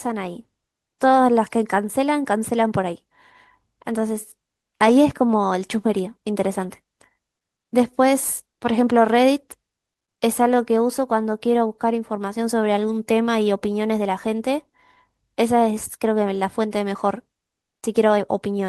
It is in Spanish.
pasan ahí. Todas las que cancelan, cancelan por ahí. Entonces, ahí es como el chusmerío, interesante. Después, por ejemplo, Reddit es algo que uso cuando quiero buscar información sobre algún tema y opiniones de la gente. Esa es, creo que, la fuente mejor, si quiero eh, opiniones.